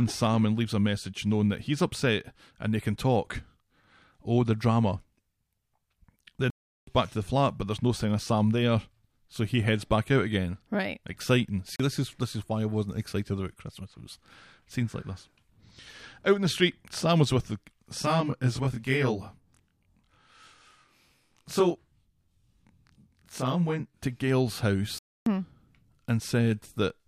Sam and leaves a message knowing that he's upset and they can talk. Oh, the drama. Then back to the flat, but there's no sign of Sam there, so he heads back out again. Right. Exciting. See, this is this is why I wasn't excited about Christmas. It was scenes like this. Out in the street, Sam was with the, Sam is with Gail. So Sam went to Gail's house mm-hmm. and said that